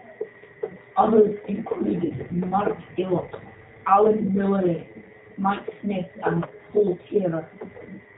Others included Mark Ilott, Alan Mullally, Mike Smith and Paul Taylor.